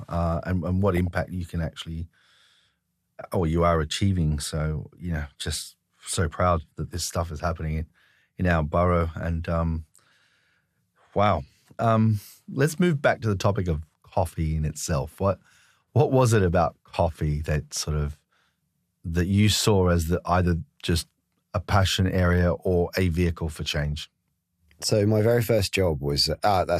uh, and, and what impact you can actually or you are achieving. So, you know, just so proud that this stuff is happening in, in our borough. And um, wow. Um, let's move back to the topic of coffee in itself. What what was it about coffee that sort of that you saw as the, either just a passion area or a vehicle for change? So my very first job was uh, that's